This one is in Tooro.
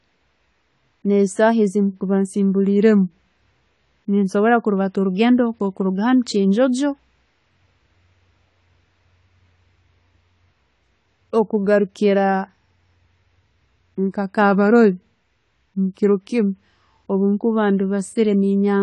Ne'saaha zenkuba nsumbuliremu. Ninsobora kulibaata orugendo nko kuruga hanno kyenjonjo okarukiira nka kabarole omukiro kimu o'bwenkuba ndibaziire ne'nyanguha.